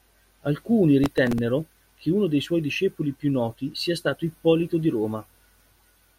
Alcuni ritennero che uno dei suoi discepoli più noti sia stato Ippolito di Roma.